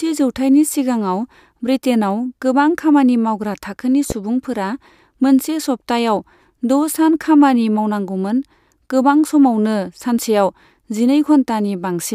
जौथायनि सिगाङाव, ब्रिटेनआव गोबां खामानि मावग्रा थाखोनि सुबुंफोरा मोनसे सप्ताहयाव द' सान खामानि मावनांगौमोन, गोबां समावनो सानसेयाव जिनै घन्टानि बांसिन।